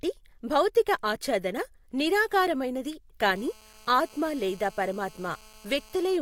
భౌతిక ఆఛ్ఛాదన నిరాకారమైనది కానీ ఆత్మ లేదా పరమాత్మ వ్యక్తులై